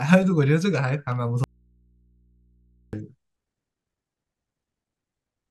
还，我觉得这个还还蛮不错实。